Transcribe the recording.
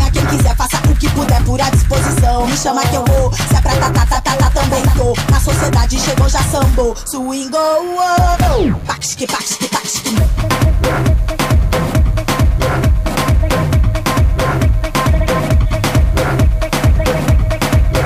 quem quiser, faça o que puder por a disposição. Me chama que eu vou. Se é pra tá, tá, tá, tá, tá também tô. Na sociedade chegou, já sambou. Swing oh. oh. Pax, que pax, que pax, que.